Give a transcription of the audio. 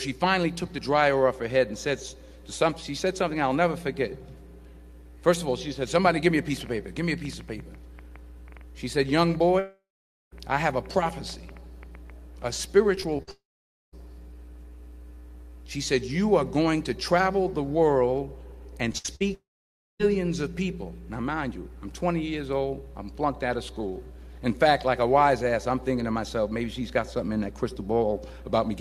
she finally took the dryer off her head and said, some, she said something I'll never forget. First of all, she said, Somebody give me a piece of paper. Give me a piece of paper. She said, Young boy, I have a prophecy, a spiritual She said, You are going to travel the world and speak millions of people. Now, mind you, I'm 20 years old, I'm flunked out of school. In fact, like a wise ass, I'm thinking to myself, maybe she's got something in that crystal ball about me